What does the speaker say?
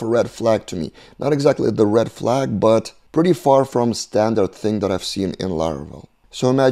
a red flag to me. Not exactly the red flag, but pretty far from standard thing that I've seen in Laravel. So imagine